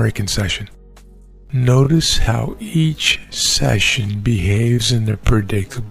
American session. Notice how each session behaves in a predictable